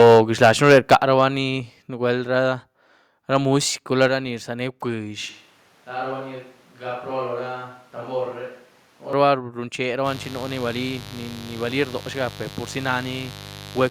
loó gyiezh laxën re, rcarabaní nugwuel ra musyc´, gula ra ni rzaën bcuizh, larabaní rgapraba loóra tamboor re, nuruba runcheraban chi nuní balí, ní balí rdoo xgá, per purzy naní